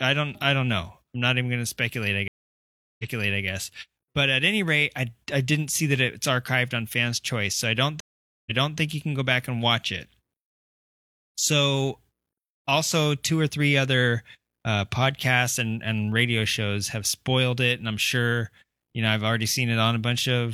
I don't. I don't know. I'm not even going to speculate, I guess. But at any rate, I, I didn't see that it's archived on Fans Choice, so I don't think you can go back and watch it. So, also, two or three other uh, podcasts and, and radio shows have spoiled it, and I'm sure, you know, I've already seen it on a bunch of